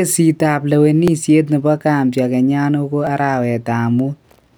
Kesit ap lewenishet nepo Gambia kenyan oko arawet ap mut